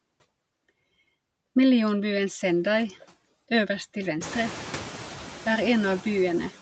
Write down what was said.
Millionbyen Sendai (øverst til venstre) er en av byene